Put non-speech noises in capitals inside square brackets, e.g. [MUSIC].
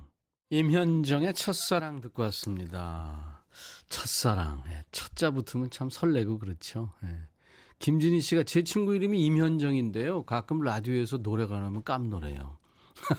임현정의 첫사랑 듣고 왔습니다. 첫사랑. 예, 첫자 붙으면 참 설레고 그렇죠. 예. 김진희 씨가 제 친구 이름이 임현정인데요. 가끔 라디오에서 노래가 나면 깜놀해요. [LAUGHS]